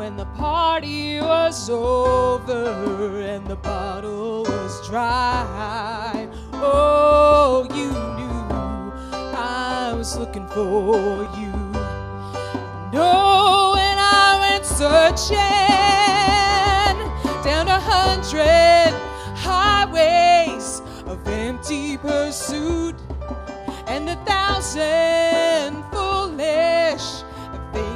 When the party was over and the bottle was dry, oh, you knew I was looking for you. No, when I went searching down a hundred highways of empty pursuit and a thousand.